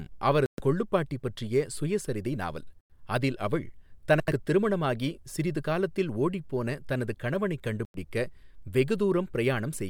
அவரது கொள்ளுப் பாட்டி பற்றிய சுயசரிதை நாவல், அதில் அவள் தனக்குத் திருமணமாகி சிறிது காலத்தில் ஓடிப்போன தனது கணவனைக் கண்டுபிடிக்க வெகுதூரம் பிரயாணம்